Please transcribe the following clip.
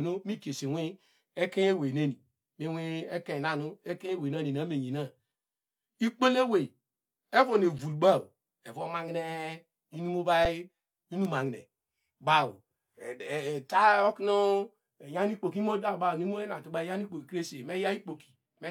nu mikiesinwu ekemeyneni inwi ekeny nanu eni abomeynaa ikpolo owey evon evulba eva mahine inum uvay inum mahinebaw eta oknu iyaw ikpoki mudaba imo enatuba enyan ikpoki krese me yaw ikpoki me